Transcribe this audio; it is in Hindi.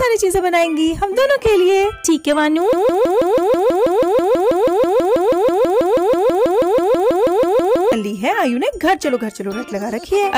सारी चीजें बनाएंगी हम दोनों के लिए ठीक है वानू पेन ली है आयु ने घर चलो घर चलो रट लगा रखी है